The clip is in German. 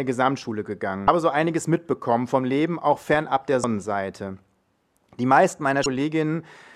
Gesamtschule gegangen habe so einiges mitbekommen vom Leben auch fernab der Sonnenseite. Die meisten meiner Kolleginnen,